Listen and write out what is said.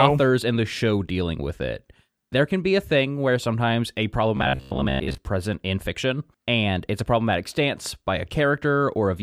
authors and the show dealing with it there can be a thing where sometimes a problematic element is present in fiction, and it's a problematic stance by a character or a